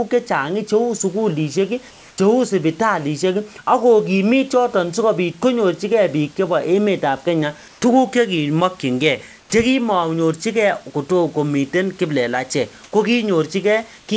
chechang' cheu sukulishek cheu sipitalishek akokimit choto sikobit konyorchingei biik chebo emetab Kenya tuguk chekimokchingei chekimanyorchigei kitten kiplelachek ko konyorchingei